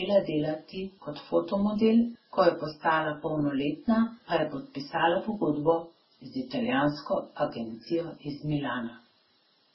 delati kot fotomodel, ko je postala polnoletna, pa je podpisala pogodbo z italijansko agencijo iz Milana.